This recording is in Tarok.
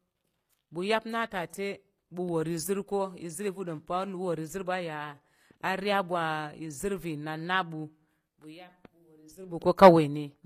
bu yap na ta te bu war izir ko izizr buko don pa owo izir baya a ri a bwa izir vi na na bu bu ya bu wo izər ɓu ko kawe ne